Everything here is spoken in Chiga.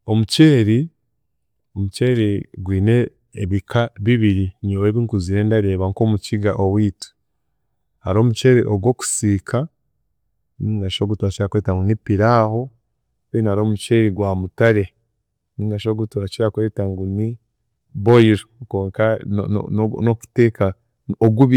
Omuceeri, omuceeri gwine ebika bibiri nyowe ebinkuzire ndareeba nk’Omukiga owiitu, hariho omuceeri ogw'okusiika ningashi oguturakira kweta ngu ni pillawo then hariho omuceeri gwa mutare ningashi oguturakira kweta ngu ni boil konka no- no- n'okuteeka